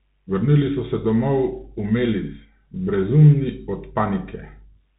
Vrnili so se domov v Meliz, brezumni od panike.